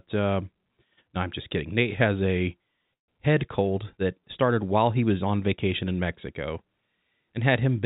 um, no, I'm just kidding. Nate has a head cold that started while he was on vacation in Mexico and had him